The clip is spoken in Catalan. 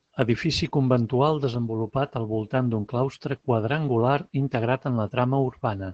Edifici conventual desenvolupat al voltant d'un claustre quadrangular integrat en la trama urbana.